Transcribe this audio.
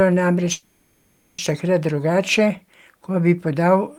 namreč takrat drugače, ko bi podal